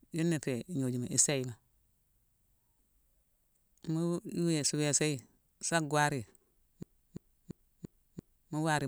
Yuna ifé ignojuma isayema. Mu wésa-wésa yi, sa gware yi, mu war yi